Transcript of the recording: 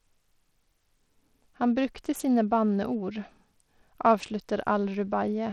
Han brukte sine banneord , avslutter al-Rubaie.